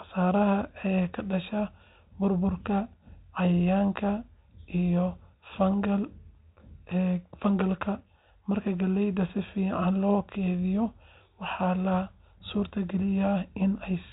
khasaaraha ka dhasha burburka, cayayaanka, iyo fungal-ka. Marka galleyda si fiican loo kaydiyo, waxaa la suurtagelinayaa in ay